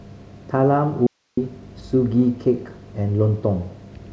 Talam Sugee Cake and lontong